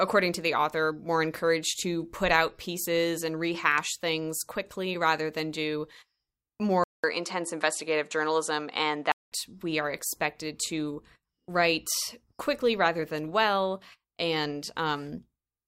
according to the author, more encouraged to put out pieces and rehash things quickly rather than do more intense investigative journalism, and that we are expected to write quickly rather than well, and um,